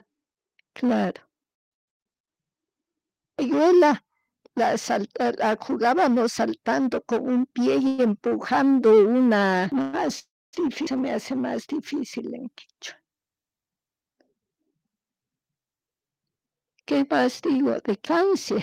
claro, rayuela jugábamos saltando con un pie y empujando una mas difícil me hace en kichwa, que castigo de